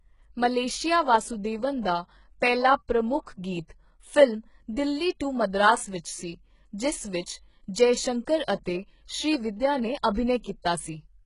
Malaysia Vasudevan ਦਾ ਪਹਿਲਾ ਪ੍ਰਮੁੱਖ ਗੀਤ ਫ਼ਿਲਮ ਦਿੱਲੀ ਟੂ ਮਦਰਾਸ ਵਿੱਚ ਸੀ, ਜਿਸ ਵਿੱਚ ਜੈਸ਼ੰਕਰ ਅਤੇ ਸ਼੍ਰੀਵਿਦਿਆ ਨੇ ਅਭਿਨੈ ਕੀਤਾ ਸੀ।